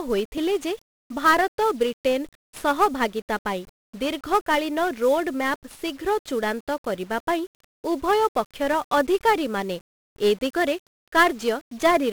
ହୋଇଥିଲେ ଯେ, ଭାରତ ବ୍ରିଟେନ ସହଭାଗୀତା ପାଇଁ ଦୀର୍ଘକାଳୀନ ରୋଡମ୍ୟାପ ଶୀଘ୍ର ଚୂଡ଼ାନ୍ତ କରିବା ପାଇଁ ଉଭୟ ପକ୍ଷର ଅଧିକାରୀମାନେ ଏଦିଗରେ କାର୍ଯ୍ୟ ଜାରି